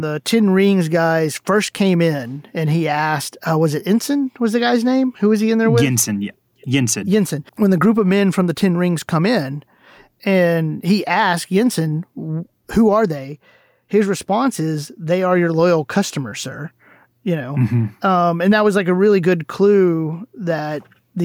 the Ten Rings guys first came in, and he asked, uh, was it Ensign? Was the guy's name? Who was he in there with? Ensign, yeah. Yinsen. Yinsen. When the group of men from the Ten Rings come in, and he asks Yinsen, "Who are they?" His response is, "They are your loyal customer, sir." You know, mm-hmm. um, and that was like a really good clue that